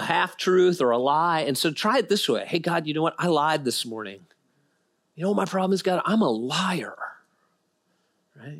half truth or a lie. And so try it this way. Hey, God, you know what? I lied this morning. You know what my problem is, God? I'm a liar, right?